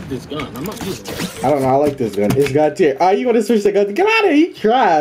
this gun? I'm not using it. I don't know. I like this gun. It's got tier. Oh, you want to switch the gun? Get out of here. trash.